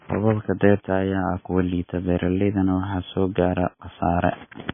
Roobabka dayrta ayaa ahaa kuwa liita, beeralaydana waxaa soo gaaray khasaare.